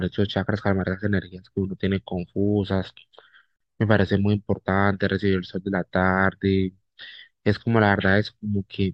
esos chakras, calmar las energías que uno tiene confusas. Me parece muy importante recibir el sol de la tarde. Es como la verdad, es como que